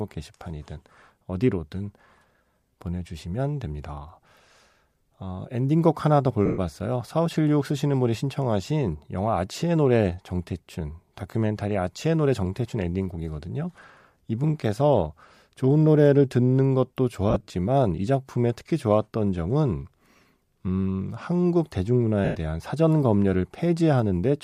게시판이든 어디로든 보내주시면 됩니다. 어, 엔딩곡 하나 더 골라봤어요. 4576 쓰시는 분이 신청하신 영화 아치의 노래 정태춘, 다큐멘터리 아치의 노래 정태춘 엔딩곡이거든요. 이분께서 좋은 노래를 듣는 것도 좋았지만 이 작품에 특히 좋았던 점은 음, 한국 대중문화에 대한 사전 검열을 폐지하는데